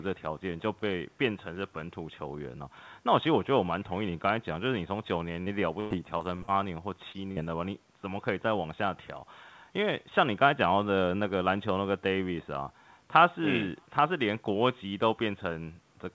这条件就被变成这本土球员了。那我其实我觉得我蛮同意你刚才讲，就是你从九年你了不起调成八年或七年的吧，你怎么可以再往下调？因为像你刚才讲到的那个篮球那个 Davis 啊，他是他是连国籍都变成。这